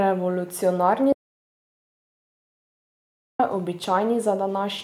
revolucionarni običajni za današnji.